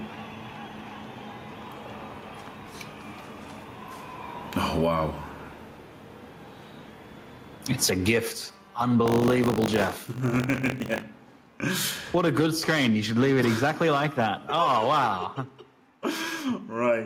Oh, wow. It's a gift. Unbelievable, Jeff. yeah. What a good screen. You should leave it exactly like that. Oh, wow. right.